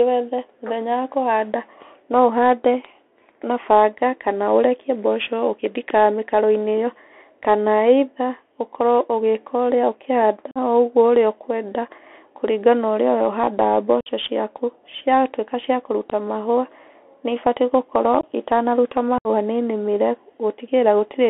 wethe mũthenya wa kũhanda, no ũhande na banga, kana ũrekie mboco ũgĩthikaga mĩkaro-inĩ ĩyo. Kana either ũkorwo ũgĩka ũrĩa ũkĩhanda o ũguo ũrĩa ũkwenda kũringa na ũrĩa we ũhandaga mboco ciaku. Ciatuĩka cia kũruta mahũa, nĩ ibatiĩ gũkorwo itanaruta mahũa, nĩ nĩmĩre gũtigĩrĩra gũtirĩ